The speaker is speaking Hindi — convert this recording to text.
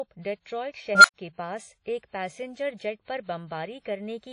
डेट्रॉइट शहर के पास एक पैसेंजर जेट पर बमबारी करने की